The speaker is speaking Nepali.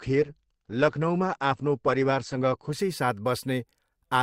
खेर, लखनऊमा आफ्नो परिवारसँग खुसीसाथ बस्ने